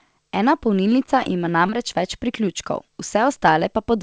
Ena polnilnica ima namreč več priključkov, vse ostale pa po